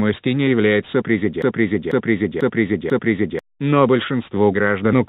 Коломойский не является президентом. но большинство граждан